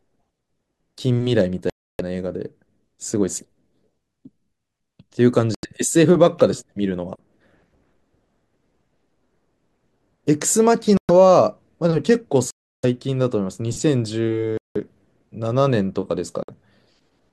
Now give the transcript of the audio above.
近未来みたいな映画ですごい好きっていう感じで、SF ばっかです、見るのは。エクスマキナは、まあ、でも結構最近だと思います。2017年とかですかね。